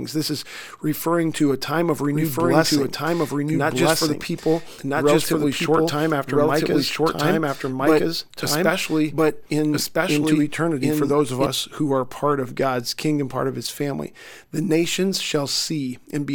This is referring to a time of renewed blessing, not just for the people, relatively short time after Micah's time, but especially in into eternity for those of us who are part of God's kingdom, part of his family. The nations shall see and be